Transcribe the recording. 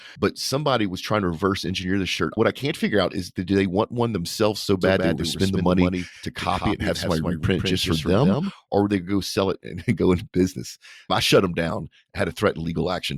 but somebody was trying to reverse engineer the shirt. What I can't figure out is do they want one themselves so bad they were spend the money to copy it and have somebody reprint it just for them, or they go sell it and go into business? I shut them down, had to threaten legal action.